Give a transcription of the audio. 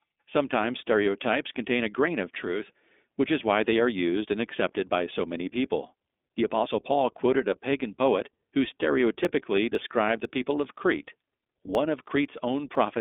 Sometimes stereotypes contain a grain of truth, which is why they are used and accepted by so many people. The Apostle Paul quoted a pagan poet who stereotypically described the people of Crete. One of Crete's own prophets